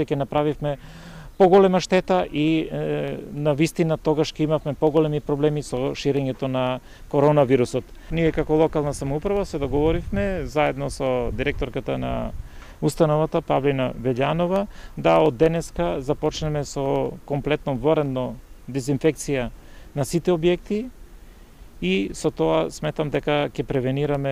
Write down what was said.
ќе направивме поголема штета и е, на вистина тогаш ќе имавме поголеми проблеми со ширењето на коронавирусот. Ние како локална самоуправа се договоривме заедно со директорката на установата Павлина Велјанова да од денеска започнеме со комплетно воредно дезинфекција на сите објекти и со тоа сметам дека ќе превенираме